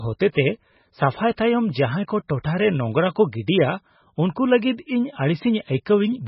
ᱦᱚᱛᱮᱛᱮ ᱥᱟᱯᱷᱟᱭ ᱛᱟᱭᱚᱢ ᱡᱟᱦᱟᱭ ᱠᱚ ᱴᱚᱴᱷᱟᱨᱮ ᱱᱚᱸᱜᱨᱟ ᱠᱚ ᱜᱤᱰᱤᱭᱟ ᱩᱝᱠᱩ ᱞᱟᱹᱜᱤᱫ ᱤᱧ ᱟᱹᱲᱤᱥᱤᱧ ᱟᱹᱭᱠᱟᱹᱣᱤᱧ